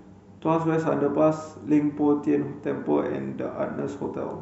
Tuas West Underpass Leng Poh Tian Temple and The Ardennes Hotel